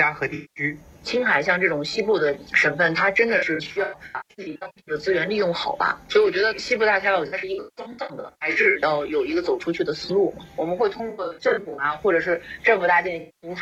家和地区。青海像这种西部的省份，它真的是需要把自己当地的资源利用好吧。所以我觉得西部大开发它是一个双向的，还是要有一个走出去的思路。我们会通过政府啊，或者是政府搭建一